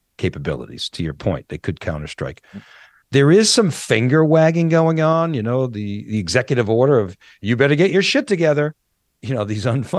capabilities. To your point, they could counterstrike. Mm-hmm. There is some finger wagging going on. You know, the the executive order of you better get your shit together. You know, these unfunded